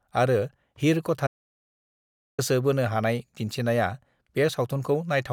आरो हीर क'ठारीया "गोसो बोनो हानाय दिन्थिनाया बे सावथुनखौ नायथावना